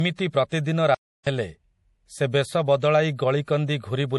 ଏମିତି ପ୍ରତିଦିନ ହେଲେ, ସେ ବେଶ ବଦଳାଇ ଗଳିକନ୍ଦି ଘୂରି